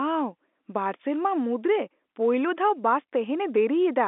ᱳᱣᱟᱣ, ᱵᱟᱨ ᱥᱮᱨᱢᱟ ᱢᱩᱫᱨᱮ ᱯᱩᱭᱞᱩ ᱫᱷᱟᱣ ᱵᱟᱥ ᱛᱮᱦᱮᱧ ᱮ ᱫᱮᱨᱤᱭᱮᱫᱟ